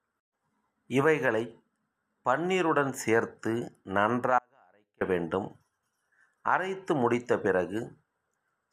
இவைகளை பன்னீருடன் சேர்த்து நன்றாக வேண்டும் அரைத்து முடித்த பிறகு